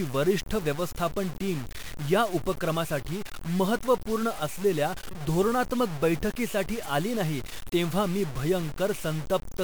वरिष्ठ व्यवस्थापन टीम या उपक्रमासाठी महत्त्वपूर्ण असलेल्या धोरणात्मक बैठकीसाठी आली नाही तेव्हा मी भयंकर संतप्त